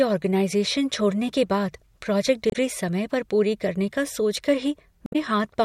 organisation छोड़ने के बाद प्रोजेक्ट डिलीवरी समय पर पूरी करने का सोचकर ही हाथ